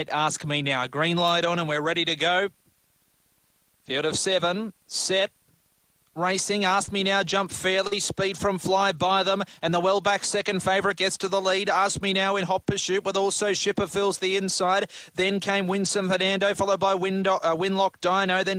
Ask me now. Green light on, and we're ready to go. Field of seven set racing. Ask Me Now jump fairly. Speed from Fly by them. And the well back second favourite gets to the lead. Ask Me Now in hot pursuit with also Ship of Fools the inside. Then came Winsome Fernando, followed by uh, Winlock Dino. Then